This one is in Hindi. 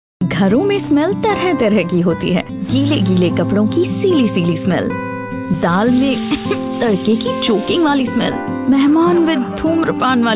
घरों में स्मेल तरह तरह की होती है गीले गीले कपड़ों की सीली सीली स्मेल दाल में तड़के की चोकिंग वाली स्मेल मेहमान विद धूम्रपान वाली